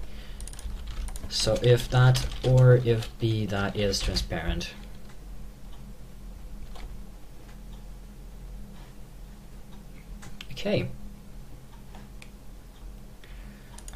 so if that or if b that is transparent okay